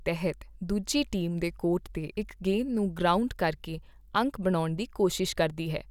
ਤਹਿਤ ਦੂਜੀ ਟੀਮ ਦੇ ਕੋਰਟ 'ਤੇ ਇੱਕ ਗੇਂਦ ਨੂੰ ਗਰਾਊਂਡ ਕਰਕੇ ਅੰਕ ਬਣਾਉਣ ਦੀ ਕੋਸ਼ਿਸ਼ ਕਰਦੀ ਹੈ।